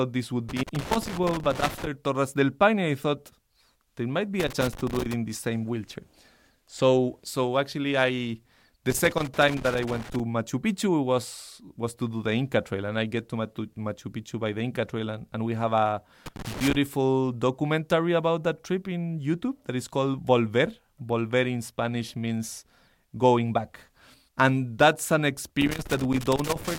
this would be impossible, but after Torres del Paine, I thought there might be a chance to do it in the same wheelchair. So, so actually, I the second time that I went to Machu Picchu was was to do the Inca Trail, and I get to Machu Picchu by the Inca Trail, and, and we have a beautiful documentary about that trip in YouTube that is called Volver. Volver in Spanish means going back. And that's an experience that we don't offer